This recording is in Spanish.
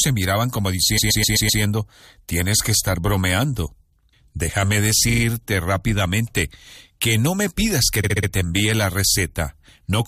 se miraban como diciendo, tienes que estar bromeando. Déjame decirte rápidamente que no me pidas que te envíe la receta. No